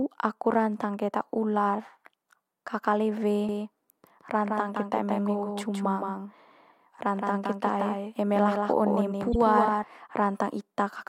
aku rantang keta ular, kaka lewe, rantang keta eme nggoo cumang, rantang keta e- eme lako one puar rantang ita kaka